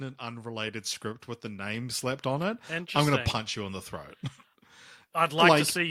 an unrelated script with the name slapped on it, I'm going to punch you in the throat. I'd like, like, to see